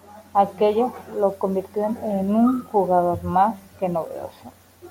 Aquello lo convirtió en un jugador más que novedoso.